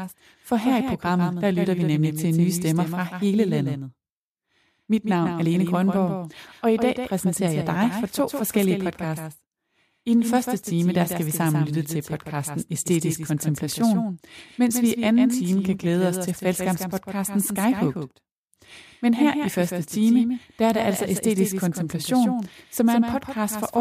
for her i programmet der lytter vi nemlig til nye stemmer fra hele landet. Mit navn er Lene Grønborg, og i dag præsenterer jeg dig for to forskellige podcasts. I den første time der skal vi sammen lytte til podcasten Æstetisk Kontemplation, mens vi i anden time kan glæde os til podcasten Skyhugt. Men her i første time, der er det altså Æstetisk Kontemplation, som er en podcast fra